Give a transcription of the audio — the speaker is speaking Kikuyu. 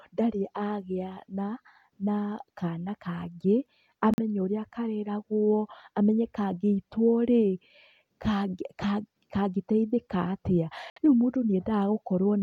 ndarĩ agĩa na na kana kangĩ, amenye ũrĩa kareragwo, amenye kangĩitwo rĩ, kangĩteithĩka atĩa. Rĩu mũndũ nĩ endaga gũkorwo